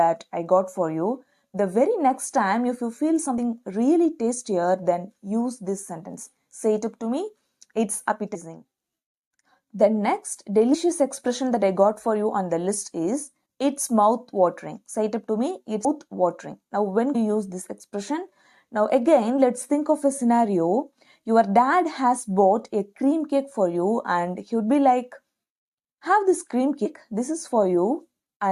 that I got for you. The very next time, if you feel something really tastier, then use this sentence say it up to me, it's appetizing. The next delicious expression that I got for you on the list is it's mouth watering. Say it up to me, it's mouth watering. Now, when you use this expression? Now, again, let's think of a scenario. Your dad has bought a cream cake for you, and he would be like, Have this cream cake, this is for you.